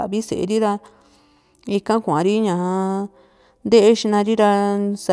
tavi sée ri ra ika kuari ntee xinari ra